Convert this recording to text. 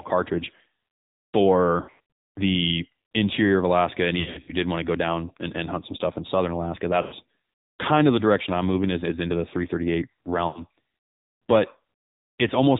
cartridge for the interior of Alaska, and even if you did want to go down and, and hunt some stuff in southern Alaska, that's kind of the direction I'm moving is, is into the 338 realm. But it's almost